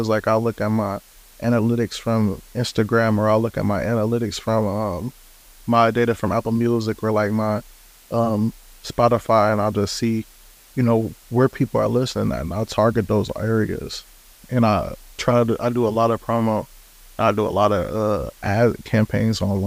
is like I look at my analytics from Instagram, or I look at my analytics from um, my data from Apple Music or like my um, Spotify, and I'll just see, you know, where people are listening, at, and I target those areas, and I try to I do a lot of promo I do a lot of uh, ad campaigns online